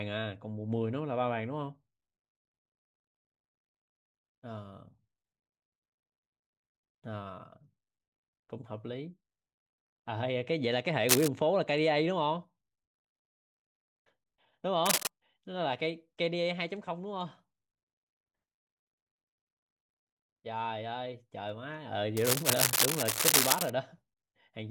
à còn mùa 10 nó là ba vàng đúng không ờ ờ, cũng hợp lý à hay cái vậy là cái hệ quỹ đường phố là KDA đúng không đúng không nó là cái KDA 2.0 đúng không trời ơi trời má ờ vậy đúng rồi đó đúng là copy paste rồi đó hàng